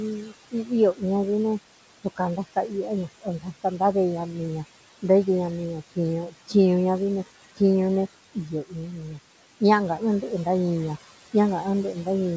i ío iña ñií ne dukān ntaíka iꞌá ña o ntaíka ntáde ña mii ña ntaíde ña mii ña chiñu thiñu ña dine chiñu ne iō iñá ne ña ñáꞌ ngā ɨɨn ntɨꞌɨ ntáñii ña ñá ngā ɨɨn ntɨꞌɨ̄ ntáñii